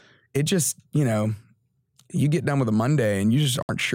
it just you know you get done with a Monday and you just aren't sure.